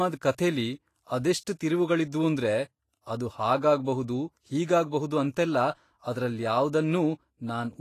ಕಥೆಲಿ ಅದೆಷ್ಟ್ ತಿರುವುಗಳಿದ್ವೂಂದ್ರೆ ಅದು ಹಾಗಾಗ್ಬಹುದು, ಹೀಗಾಗ್ಬಹುದು ಅಂತೆಲ್ಲ ಅದ್ರಲ್ಯಾವ್ದನ್ನೂ ನಾನ್